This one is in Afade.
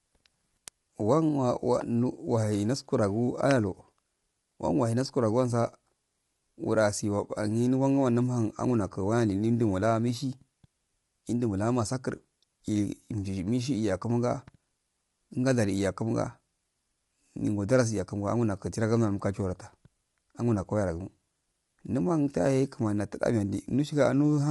wan wa whe has kuragu analu wan wahi nsskaragsa wura asi um isagi wan wa nan ham angunakin wami nindi mola mishi indila masakur innishi miya kunga ingajar yayi kunga ndingul darasi yayi kuga anguna kun anganaku wayaoku muman tahe kumani yatudahin gindi nusshiga o nuhun